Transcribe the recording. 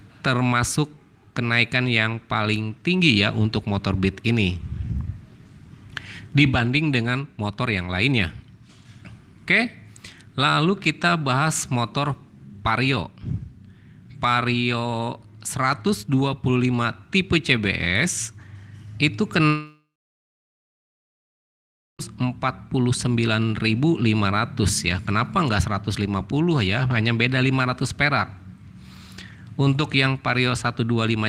termasuk kenaikan yang paling tinggi ya untuk motor Beat ini dibanding dengan motor yang lainnya. Oke. Lalu kita bahas motor Vario. Vario 125 tipe CBS itu kenaikan 149.500 ya. Kenapa nggak 150 ya? Hanya beda 500 perak. Untuk yang Vario 125